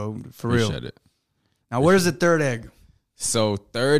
bro. For Appreciate real. It. Now, where's the third egg? So third